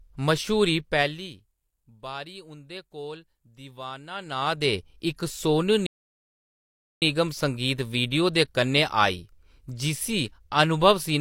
मश्हूरी पैह्‌ली बारी उंʼदे कोल 'दीवाना' नांऽ दे इक सोनू निगम संगीत वीडियो दे कन्नै आई, जिसी अनुभव